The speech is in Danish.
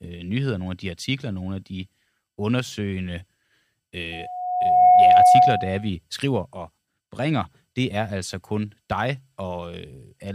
øh, nyheder, nogle af de artikler, nogle af de undersøgende øh, øh, ja, artikler, der er, vi skriver og bringer, det er altså kun dig og øh, alle